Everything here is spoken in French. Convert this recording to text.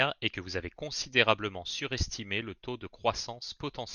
est que vous avez considérablement surestimé le taux de croissance potentielle.